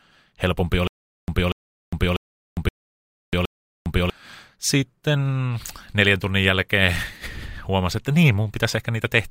helpompi olikin sitten neljän tunnin jälkeen huomasin, että niin, mun pitäisi ehkä niitä